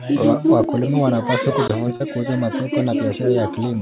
Wakulima wanapaswa kujifunza kuhusu masoko na biashara ya kilimo.